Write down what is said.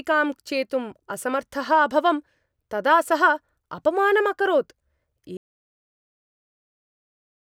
चेतुम् असमर्थः अभवं तदा सः अपमानम् अकरोत् द्विचक्रिकाविक्रेतारम्